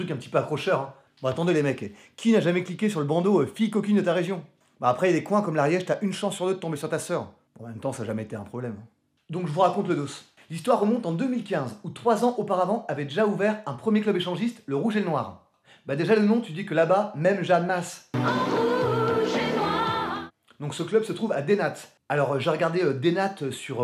trucs un petit peu accrocheurs. Hein. Bon attendez les mecs, qui n'a jamais cliqué sur le bandeau euh, fille coquine de ta région Bah après il y a des coins comme l'Ariège, t'as une chance sur deux de tomber sur ta sœur. Bon, en même temps ça n'a jamais été un problème. Hein. Donc je vous raconte le dos. L'histoire remonte en 2015, où trois ans auparavant avait déjà ouvert un premier club échangiste, le Rouge et le Noir. Bah déjà le nom, tu dis que là-bas, même Jeanne donc ce club se trouve à Denat. Alors euh, j'ai regardé euh, Denat euh, sur